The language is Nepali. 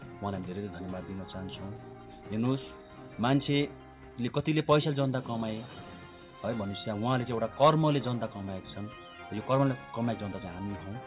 उहाँलाई धेरै धेरै धन्यवाद दिन चाहन्छौँ हेर्नुहोस् मान्छेले कतिले पैसाले जनता कमाए है भनेपछि उहाँले चाहिँ एउटा कर्मले जनता कमाएका छन् यो कर्मलाई कमाइ जनता चाहिँ हामी हौँ